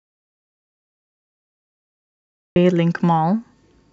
Bay Link Mall